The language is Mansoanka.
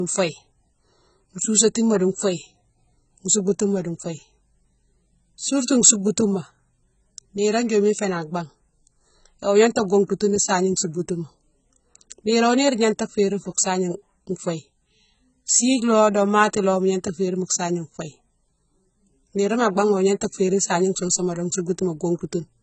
fouye, sousatima di fouye, souboutouma di fouye, surtout souboutouma nirone déma fénan an baghme wo gnata gongoutouni sahigne souboutouma, niro nire gnata férine fou sahigne fouye, sike lo domatigho mo gnata férine mo sahigne fouye, nirome an baghma mo gnata férine sahigne sousouma di souboutouma gongoutoune